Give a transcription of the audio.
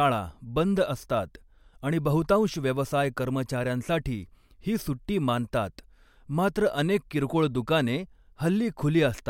शाळा बंद असतात आणि बहुतांश व्यवसाय कर्मचाऱ्यांसाठी ही सुट्टी मानतात, मात्र अनेक किरकोळ दुकाने हल्ली खुली